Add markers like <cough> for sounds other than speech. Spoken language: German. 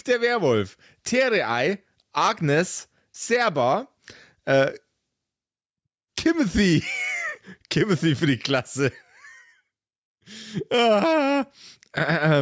der Werwolf, Terei, Agnes, Serba, äh, Timothy, <laughs> Kimothy für die Klasse. <laughs> ah, ähm,